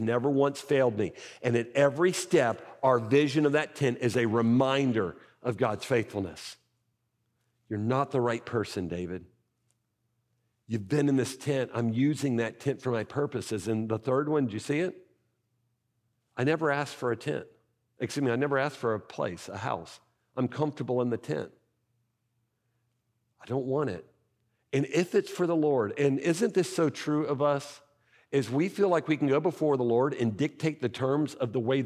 never once failed me. And at every step, our vision of that tent is a reminder of God's faithfulness. You're not the right person, David. You've been in this tent. I'm using that tent for my purposes. And the third one, did you see it? I never asked for a tent. Excuse me, I never asked for a place, a house. I'm comfortable in the tent. I don't want it. And if it's for the Lord, and isn't this so true of us? Is we feel like we can go before the Lord and dictate the terms of the way